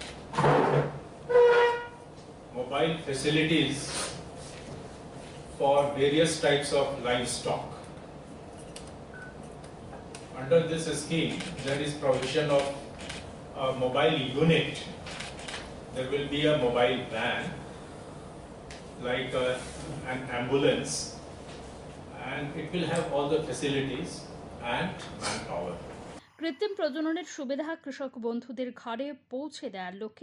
mobile facilities for various types of livestock. Under this scheme, there is provision of a mobile unit. There will be a mobile van, like a, uh, an ambulance, and it will have all the facilities and manpower. কৃত্রিম প্রজননের সুবিধা কৃষক বন্ধুদের ঘরে পৌঁছে দেওয়ার লক্ষ্যে